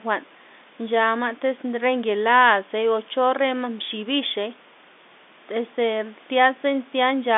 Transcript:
jwa'n nchama' tiz re ngelazeo ocho rema' mxibixey este tyaza- tya nchab